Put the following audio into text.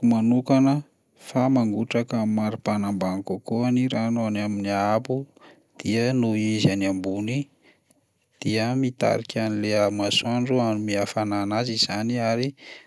manokana fa mangotra amin'ny maripana ambany kokoa ny rano any amin'ny haambo dia noho izy any ambony dia mitarika an'lay a- masoandro hanome hafanana azy izany ary